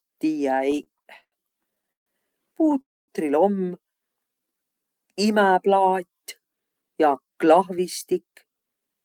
tiiä eiq. Puutril om imäplaat ja klahvistik